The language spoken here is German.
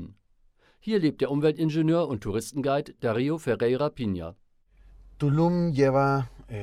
Hier lebt der Umweltingenieur und Touristenguide Dario Ferreira Piña. Tulum lleva